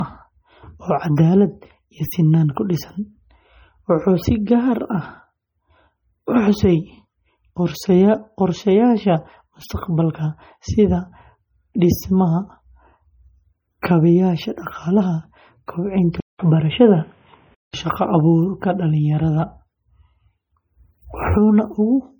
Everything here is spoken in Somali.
ah oo cadaalad iyo sinnaan ku dhisan, wuxuu si gaar ah u xusay qorsheyaasha mustaqbalka sida dhismaha kaabeyaasha dhaqaalaha, kobcinta waxbarashada, iyo shaqo abuurka dhalinyarada, wuxuuna ugu